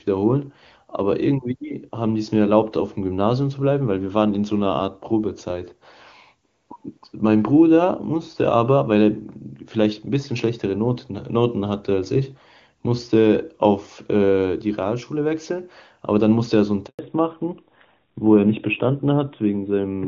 wiederholen. Aber irgendwie haben die es mir erlaubt, auf dem Gymnasium zu bleiben, weil wir waren in so einer Art Probezeit. Mein Bruder musste aber, weil er vielleicht ein bisschen schlechtere Noten, Noten hatte als ich, musste auf äh, die Realschule wechseln. Aber dann musste er so einen Test machen, wo er nicht bestanden hat, wegen seinem,